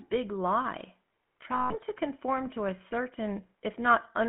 big lie trying to conform to a certain, if not